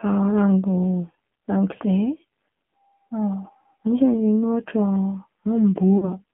ao rango rango zay e! Anisan̈y zen̈y ôhatra amboa,